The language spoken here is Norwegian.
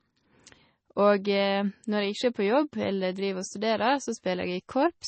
Og når jeg ikke er på jobb eller driver og studerer, så spiller jeg i korps.